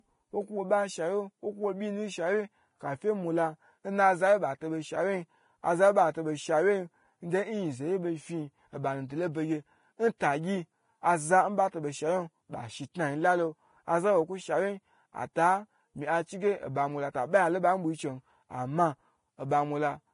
wo byin kwoyi shewyu kafin mula nna zayi aza nba to bo shawye yin n yinze ye yi fiyin nba na dulo nbegye ntagyi aza nba to bo shawyye nyin ba shi tnayin lalo aza ba bo ku shawye atami achiege nba mula ta baya lon nba bugyi chen ama oba mala